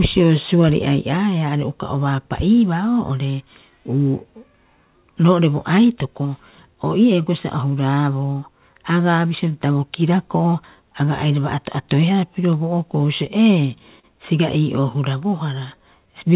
bisio suri'ai aea are uka o baapa'ibaa oo'ore roo ore bo aitoko o ii'oo hioko'i sa o huraaboo agaa bisio pita bo kirako'o aga airaba ato'atoehara pirio bo okuu bisio. ee. siga ii'oo hurabohara.